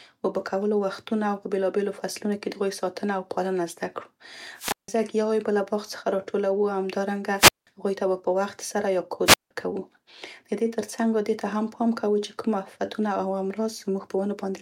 اوبه کولو وختونه او په بیلابیلو فصلونو کې دې هغوی ساتنه او پالنه زده کړو. هرزه ګیاوې به له باغ څخه راټولو، همدارنګه هغوی ته به په وخت سره یا کود ورکوو. د دې تر څنګ به دې ته هم پام کوو چې کوم افتونه او امراض زموږ په ونو باندې